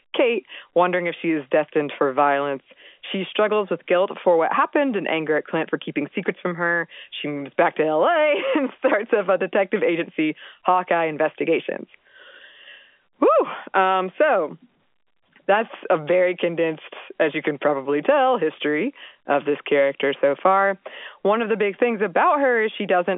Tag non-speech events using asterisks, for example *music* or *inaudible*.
Kate, wondering if she is destined for violence. She struggles with guilt for what happened and anger at Clint for keeping secrets from her. She moves back to LA *laughs* and starts up a detective agency, Hawkeye Investigations. Woo! Um, so that's a very condensed, as you can probably tell, history of this character so far. One of the big things about her is she doesn't